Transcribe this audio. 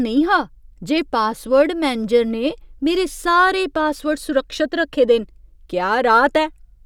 नेईं हा जे पासवर्ड मैनेजर ने मेरे सारे पासवर्ड सुरक्षत रक्खे दे न। क्या राहत ऐ!